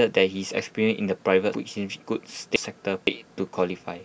that his experience in the private sector puts him in good stead to qualify